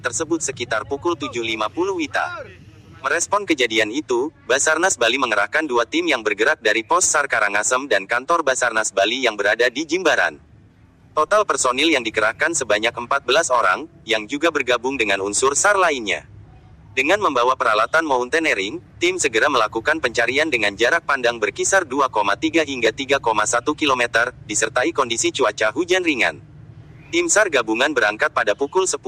tersebut sekitar pukul 7.50 WITA. Merespon kejadian itu, Basarnas Bali mengerahkan dua tim yang bergerak dari pos SAR Karangasem dan kantor Basarnas Bali yang berada di Jimbaran. Total personil yang dikerahkan sebanyak 14 orang, yang juga bergabung dengan unsur SAR lainnya. Dengan membawa peralatan mountaineering, tim segera melakukan pencarian dengan jarak pandang berkisar 2,3 hingga 3,1 km, disertai kondisi cuaca hujan ringan. Tim SAR gabungan berangkat pada pukul 10